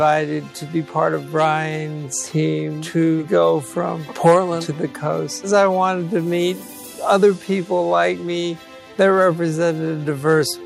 invited to be part of Brian's team to go from Portland to the coast. I wanted to meet other people like me that represented a diverse